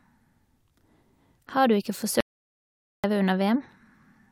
Har du ikke forsøkt TV under VM?